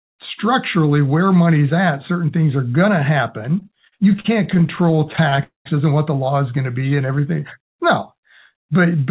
structurally where money's at, certain things are going to happen. You can't control taxes and what the law is going to be and everything. No. But